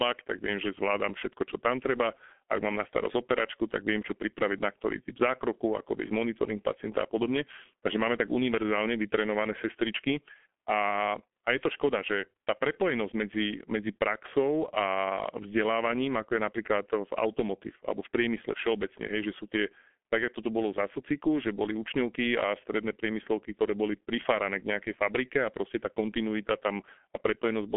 labák, tak viem, že zvládam všetko, čo tam treba. Ak mám na starosť operačku, tak viem, čo pripraviť na ktorý typ zákroku, ako viesť monitoring pacienta a podobne. Takže máme tak univerzálne univerzálne vytrenované sestričky a a je to škoda, že tá prepojenosť medzi, medzi praxou a vzdelávaním, ako je napríklad v automotív alebo v priemysle všeobecne, hej, že sú tie, tak ako to bolo za sociku, že boli učňovky a stredné priemyslovky, ktoré boli prifárané k nejakej fabrike a proste tá kontinuita tam a prepojenosť